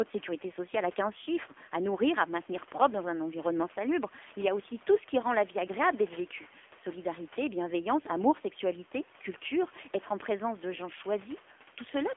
de sécurité sociale à 15 chiffres, à nourrir, à maintenir propre dans un environnement salubre. Il y a aussi tout ce qui rend la vie agréable d'être vécue. Solidarité, bienveillance, amour, sexualité, culture, être en présence de gens choisis. Tout cela